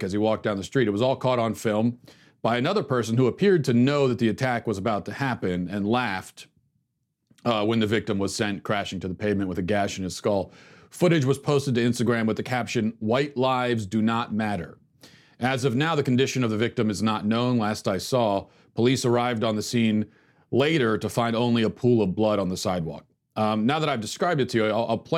as he walked down the street. It was all caught on film by another person who appeared to know that the attack was about to happen and laughed uh, when the victim was sent crashing to the pavement with a gash in his skull. Footage was posted to Instagram with the caption, White lives do not matter. As of now, the condition of the victim is not known. Last I saw, police arrived on the scene later to find only a pool of blood on the sidewalk. Um, now that I've described it to you, I'll, I'll, play